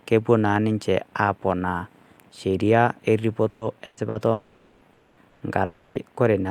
kepuo naa ninche aaponaa Sheria eripoto esipata enkaraki naa ore